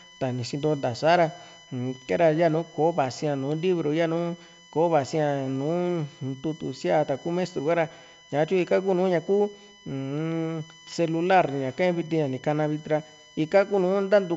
tani sinto ntasa´ra umkara yanu kò´o vasi´a nùù libro yanu ko vasi´a nùù tutu síata ku mestru ka´ra ñatyu ika ku´nu ñaku uu-n celular ña ka´e viti ña ni ka´na viti ra ika kunu nantukuna